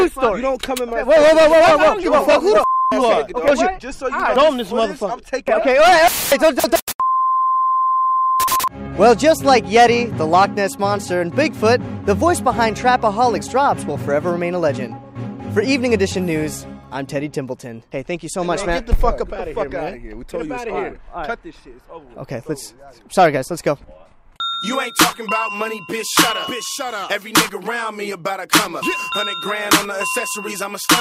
story. You don't come in my. whoa, whoa, whoa! wait, wait, wait. Who the fuck you are? Okay, just so you know, dumb this motherfucker. I'm taking. Okay, all right. Don't, don't, don't. Well, just like Yeti, the Loch Ness Monster, and Bigfoot, the voice behind Trapaholics Drops will forever remain a legend. For Evening Edition News, I'm Teddy Templeton. Hey, thank you so hey, much, bro, man. Get the fuck up out, of, fuck here, out of here, We told you it's here. Right. Cut this shit. It's over. Okay, it's let's. Over. Sorry, guys. Let's go. You ain't talking about money, bitch, shut up. Bitch, shut up. Every nigga around me about a come up. Yeah. 100 grand on the accessories, I'm a stunner.